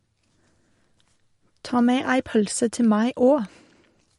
Ta med ei pølse til meg òg!